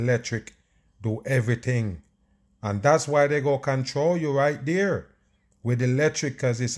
electric, do everything. And that's why they go control you right there with electric, because it's